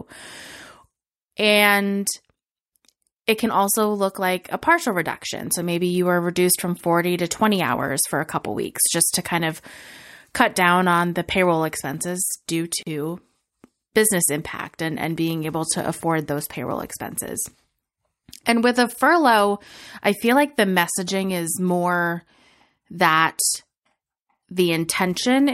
And it can also look like a partial reduction. So maybe you are reduced from 40 to 20 hours for a couple weeks just to kind of cut down on the payroll expenses due to business impact and, and being able to afford those payroll expenses. And with a furlough, I feel like the messaging is more that the intention